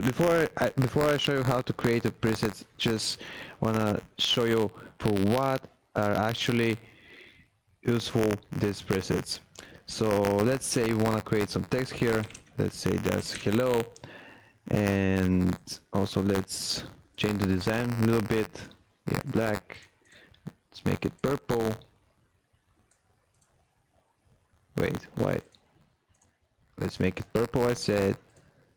before I, before I show you how to create a preset just wanna show you for what are actually useful these presets so let's say we want to create some text here let's say that's hello and also let's change the design a little bit yeah black let's make it purple wait why let's make it purple I said